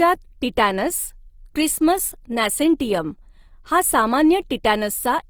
tetanus trismus nascentium हा सामान्य टिटॅनसचा